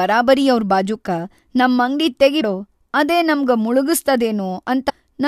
ಬರಾಬರಿಯವ್ರ್‌ ಬಾಜೂಕ್ಕ ನಮ್‌ ಅಂಗ್ಡಿ ತೆಗಿಬೇಕೊ ಬ್ಯಾಡೊ‌, ಅದೇ ನಮ್ಗ ಮುಳಗಸ್ತದೇನೂ ಅಂತ